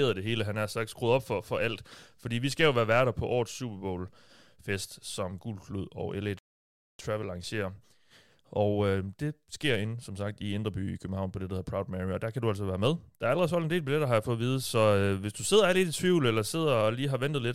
det hele, han har sagt, skruet op for, for alt. Fordi vi skal jo være værter på årets Super Bowl-fest, som Guldklud og LA Travel arrangerer. Og øh, det sker inde, som sagt, i Indreby i København på det, der hedder Proud Mary, og der kan du altså være med. Der er allerede solgt en del billetter, har jeg fået at vide, så øh, hvis du sidder er lidt i tvivl, eller sidder og lige har ventet lidt,